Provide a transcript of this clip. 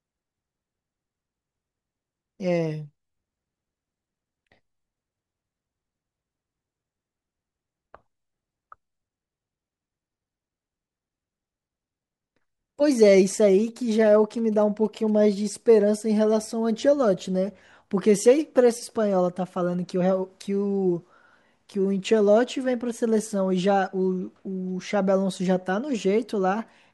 É. Pois é, isso aí que já é o que me dá um pouquinho mais de esperança em relação ao Ancelotti, né? Porque se a imprensa espanhola tá falando que o, Real- que o, que o Ancelotti vem pra seleção e já o, o Xabi Alonso já tá no jeito lá,